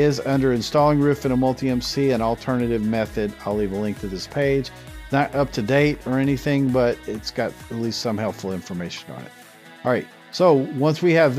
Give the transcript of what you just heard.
is under installing Rift in a multi-MC, an alternative method. I'll leave a link to this page. Not up to date or anything, but it's got at least some helpful information on it. All right, so once we have